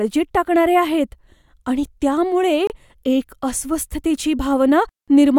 काळजीत टाकणारे आहेत आणि त्यामुळे एक अस्वस्थतेची भावना निर्माण